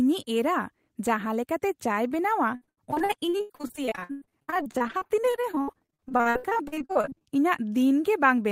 ᱤᱧᱤᱡ ᱮᱨᱟ ᱡᱟᱦᱟᱸ ᱞᱮᱠᱟᱛᱮ ᱪᱟᱭ ᱵᱮᱱᱟᱣᱟ ᱚᱱᱟ ᱤᱧᱤᱧ ᱠᱩᱥᱤᱭᱟᱜᱼᱟ ᱟᱨ ᱡᱟᱦᱟᱸ ᱛᱤᱱᱟᱹᱜ ᱨᱮᱦᱚᱸ ᱒ ᱠᱟᱯ ᱵᱮᱜᱚᱨ ᱤᱧᱟᱹᱜ ᱫᱤᱱ ᱜᱮ ᱵᱟᱝ